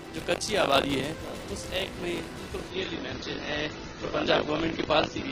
جو کچی آبادی ہے اس ایکٹ میں بالکل کلیئرلی مینشن ہے اور پنجاب گورنمنٹ کی پالیسی بھی